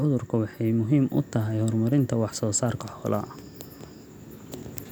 cudurku waxay muhiim u tahay horumarinta wax soo saarka xoolaha.